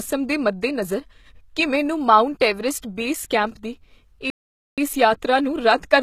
ਮੌਸਮ ਦੇ ਮੱਦੇਨਜ਼ਰ, ਕੀ ਮੈਨੂੰ ਮਾਊਂਟ ਐਵਰੈਸਟ ਬੇਸ ਕੈਂਪ ਦੀ ਇਸ ਯਾਤਰਾ ਨੂੰ ਰੱਦ ਕਰ